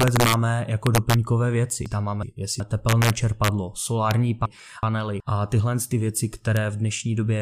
máme jako doplňkové věci. Jestli tam máme tepelné čerpadlo, solární panely a tyhle ty věci, které v dnešní době